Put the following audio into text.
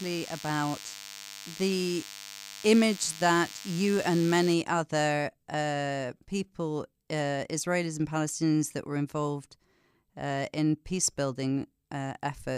about the image that you and many other uh, people, uh, Israelis and Palestinians that were involved uh, in peace building uh, efforts